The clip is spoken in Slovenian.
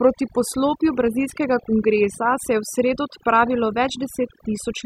Proti poslopju brazilskega kongresa se je v sredo odpravilo več deset tisoč